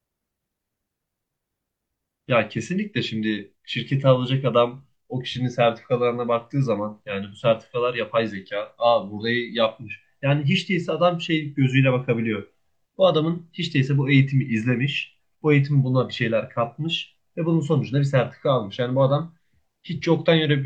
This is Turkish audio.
Ya kesinlikle şimdi şirketi alacak adam o kişinin sertifikalarına baktığı zaman yani bu sertifikalar yapay zeka. Aa burayı yapmış. Yani hiç değilse adam şey gözüyle bakabiliyor. Bu adamın hiç değilse bu eğitimi izlemiş. Bu eğitim buna bir şeyler katmış ve bunun sonucunda bir sertifika almış. Yani bu adam hiç yoktan yere